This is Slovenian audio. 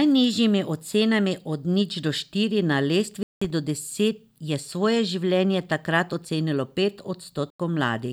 najnižjimi ocenami od nič do štiri na lestvici do deset je svoje življenje takrat ocenilo pet odstotkov mladih.